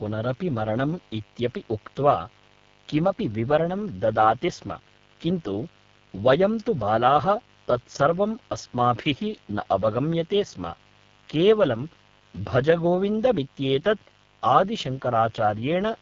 पुनरपि मरणम् इत्यपि उक्त्वा किमपि विवरणं ददाति स्म किन्तु वयं तु बालाः तत्सर्वम् अस्माभिः न अवगम्यते स्म केवलं भजगोविन्दमित्येतत् आदिशङ्कराचार्येण